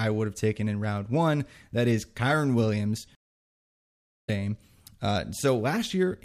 I would have taken in round one. That is Kyren Williams, Dame. Uh, so last year,